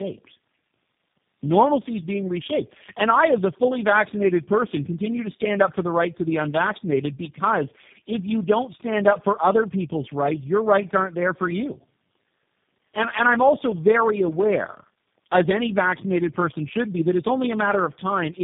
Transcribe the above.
reshaped. Normalcy is being reshaped. And I, as a fully vaccinated person, continue to stand up for the rights of the unvaccinated because if you don't stand up for other people's rights, your rights aren't there for you. And, and I'm also very aware, as any vaccinated person should be, that it's only a matter of time